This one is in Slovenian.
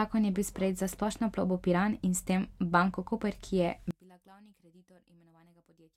zakon je bil sprejet za Splošno plovbo Piran in s tem Banko Koper, ki je bila glavni kreditor imenovanega podjetja.